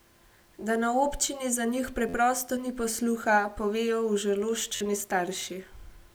Da na občini za njih preprosto ni posluha, povejo užaloščeni starši.